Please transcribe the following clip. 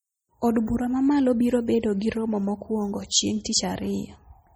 Od bura mamalo biro bedo gi romo mokwongo chieng` tich ariyo